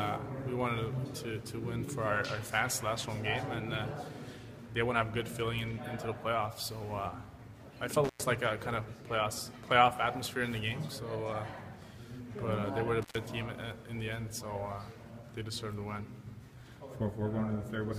we wanted to, to win for our, our last home game, and uh, they want to have good feeling in, into the playoffs. So uh, I felt like a kind of playoffs playoff atmosphere in the game. So, uh, but uh, they were the better team in the end, so they deserved the win. Four four going to the third. What